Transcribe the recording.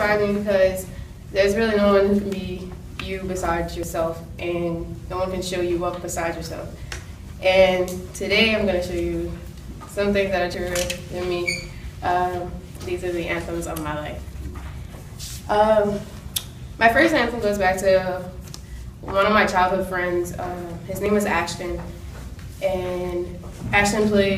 me because there's really no one who can be you besides yourself, and no one can show you up besides yourself. And today I'm going to show you some things that are truer than me. Um, these are the anthems of my life. Um, my first anthem goes back to one of my childhood friends, uh, his name was Ashton, and Ashton played